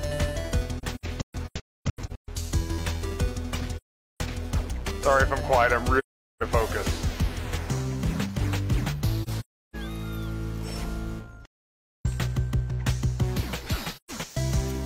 Sorry if I'm quiet, I'm really to focus.